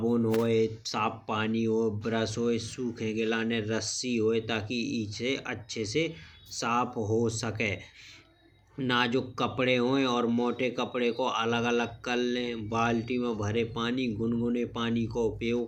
हुए साफ पानी होए ब्रश होए। सुखे के लाने रस्सी होए ताकि इससे अच्छे से साफ हो सके। नाजुक कपड़े होए और मोटे कपड़े को अलग अलग कर ले बाल्टी में भरे पानी गुनगुने पानी को प्रयोग